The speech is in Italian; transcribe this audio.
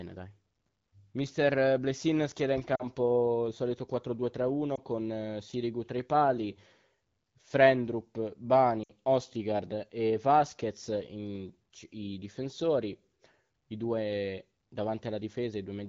dai. Mister Blessin schiera in campo il solito 4-2-3-1 con eh, Sirigu tra i pali, Frendrup, Bani, Ostigard e Vasquez in, i difensori, i due davanti alla difesa, i due